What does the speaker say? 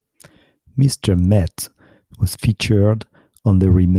Mr. Met was featured on the